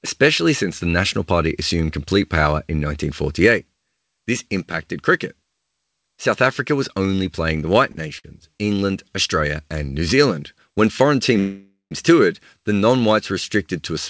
especially since the National Party assumed complete power in 1948. This impacted cricket. South Africa was only playing the white nations, England, Australia, and New Zealand. When foreign teams toured, the non whites were restricted to a